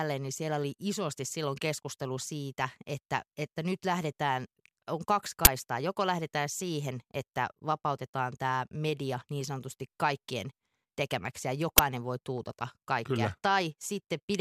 tälleen, niin siellä oli isosti silloin keskustelu siitä, että, että nyt lähdetään on kaksi kaistaa. Joko lähdetään siihen, että vapautetaan tämä media niin sanotusti kaikkien tekemäksi ja jokainen voi tuutata kaikkea. Kyllä. Tai sitten